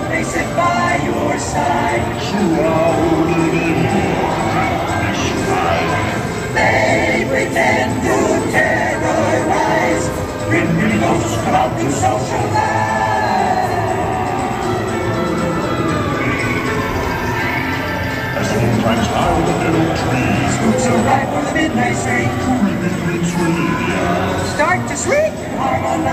they sit by your side. Shrouded in They pretend to terrorize. When we go, about to socialize. So back the midnight Start to swing, harmonize,